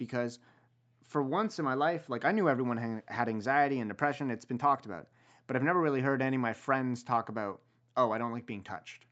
because for once in my life, like I knew everyone had anxiety and depression, it's been talked about, but I've never really heard any of my friends talk about, oh, I don't like being touched